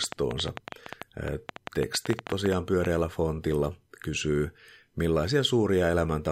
loistoonsa. Teksti tosiaan pyöreällä fontilla kysyy, millaisia suuria